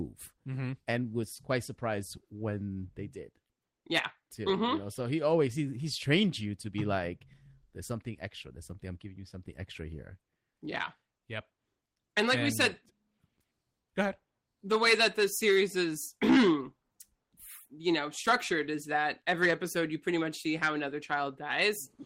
move, mm-hmm. and was quite surprised when they did. Yeah. Too. Mm-hmm. You know, so he always he, he's trained you to be like, there's something extra. There's something I'm giving you something extra here. Yeah. Yep. And like and... we said, go ahead. The way that the series is, you know, structured is that every episode you pretty much see how another child dies.